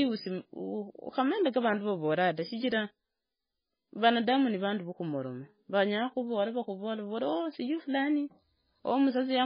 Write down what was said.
ukamind ya vundu vavura da. Vanadamu ni vandu vokomoroma. vanyakuvora, vakovore, oh sijui fulani, oh musaza